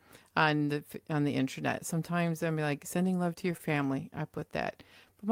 on the on the internet. Sometimes I'm like sending love to your family. I put that. But